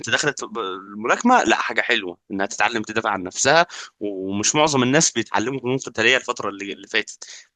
دخلت ب- الملاكمه لا حاجه حلوه انها تتعلم تدافع عن نفسها ومش معظم الناس بيتعلموا فنون قتاليه الفتره اللي, اللي فاتت